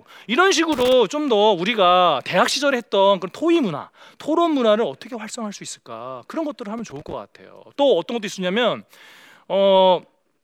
이런 식으로 좀 더 우리가 대학 시절에 했던 그런 토의 문화, 토론 문화를 어떻게 활성화할 수 있을까 그런 것들을 하면 좋을 것 같아요. 또 어떤 것도 있었냐면 어